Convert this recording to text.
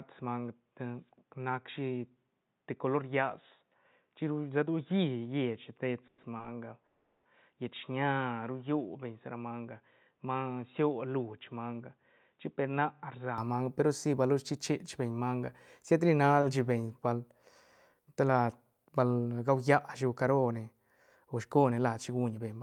manga nacshi te color llas chic ru shadolli llech dets manga llech shiña rullo beñ sa ra manga ma siol luch manga chi pe na rsa manga pe ru si bal losh chi chech beñ manga siet rinal shi beñ bal te lad bal gaulla shi o caro ne o shicos ne lashi guñ beñ